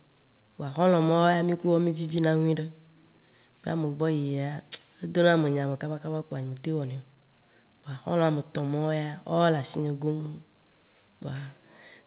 Kpoa xɔlɔ̃ mɔwo ya mì ku wo mì vivina nyuiɖe. Ke ame gbɔ yiyi ya ede na ame enya me kaba, kaba, kpoa nye me teŋ wɔnɛ o. Kpoa xɔ̃lɔ̃ ametɔ̃ mɔwo ya, woawo ya wole asinye gɔŋ.